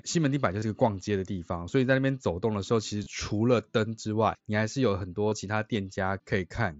西门地板就是个逛街的地方，所以在那边走动的时候，其实除了灯之外，你还是有很多其他店家可以看、